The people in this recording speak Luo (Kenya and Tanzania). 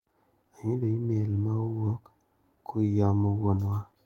Ayudo imel ma owuok kuiom Wuon wa.